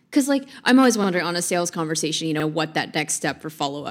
because like I'm always wondering on a sales conversation, you know, what that next step for follow up